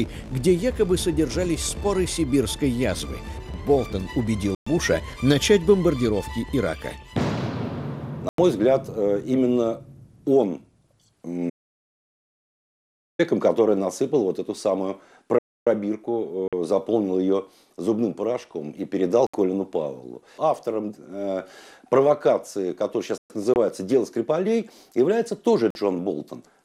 где якобы содержались споры сибирской язвы. Болтон убедил Буша начать бомбардировки Ирака. На мой взгляд, э, именно он человеком, который насыпал вот эту самую пробирку, э, заполнил ее зубным порошком и передал Колину Павлу. Автором э, провокации, которая сейчас называется «Дело Скрипалей», является тоже Джон Болтон.